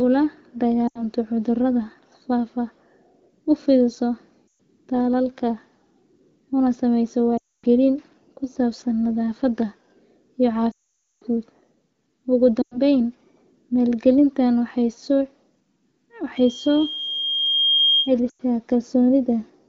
ula dagaalanto cudurrada faafa, u fidiso tallaalka, una sameyso wacyigelin ku saabsan nadaafadda iyo guud. Ugu dambeyn, maalgelintan waxay soo celisaa kalsoonida